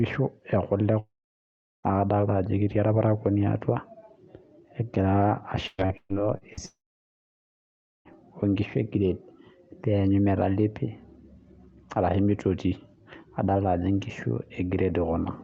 kishu ekule naa kadoolta ajo etii olparakuoni atua, ekira aashipakino esiai oonkishu e grade peeanyu metalepi arashu mitotii. Adoolta ajo inkishu e grade kuna.